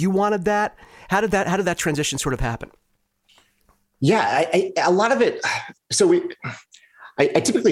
you wanted that? How did that how did that transition sort of happen? Yeah, I, I, a lot of it. So we I, I, typically